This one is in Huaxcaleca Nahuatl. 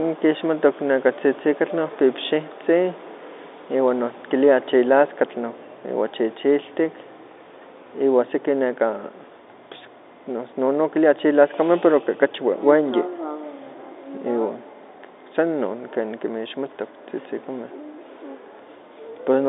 nikixmatok tzitzikatl noh pipixihtzin iwa nohtikilia chilaskatl no iwa chichiltik iwa siki neka ps neka nokilia chilaskameh pero kachi wehwenyi, iwa san inon ke nikinmixmatok tzitzikameh. Pues